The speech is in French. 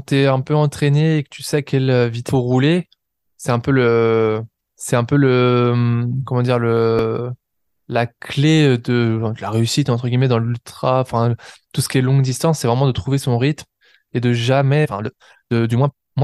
tu es un peu entraîné et que tu sais à quelle vitesse faut rouler, c'est un peu le, c'est un peu le, comment dire le, la clé de, la réussite entre guillemets dans l'ultra, enfin tout ce qui est longue distance, c'est vraiment de trouver son rythme et de jamais, enfin le, du moins moins